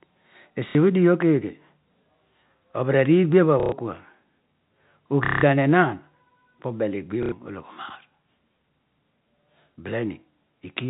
esiobho adighi obho keeghe? Obereer iigbiabho aghookua oghill lor ehaan pobel egbioro ologhoroaar beleni